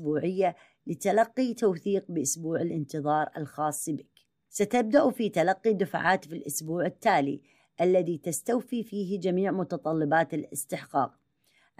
أسبوعية لتلقي توثيق بأسبوع الانتظار الخاص بك. ستبدأ في تلقي دفعات في الأسبوع التالي الذي تستوفي فيه جميع متطلبات الاستحقاق.